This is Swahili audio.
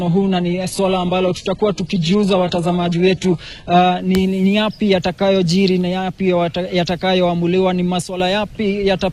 huu na ni swala ambalo tutakuwa tukijiuza watazamaji wetu uh, ni, ni yapi yatakayojiri na yapi yatakayoamuliwa, ni maswala yapi yatapewa